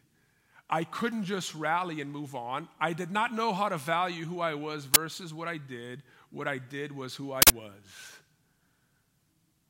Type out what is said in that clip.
I couldn't just rally and move on. I did not know how to value who I was versus what I did. What I did was who I was.